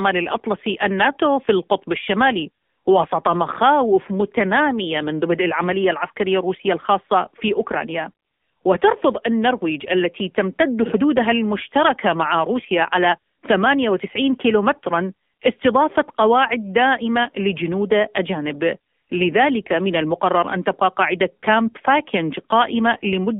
الاطلسي الناتو في القطب الشمالي وسط مخاوف متناميه منذ بدء العمليه العسكريه الروسيه الخاصه في اوكرانيا. وترفض النرويج التي تمتد حدودها المشتركه مع روسيا على 98 كيلومترا استضافه قواعد دائمه لجنود اجانب. لذلك من المقرر أن تبقى قاعدة كامب فاكنج قائمة لمدة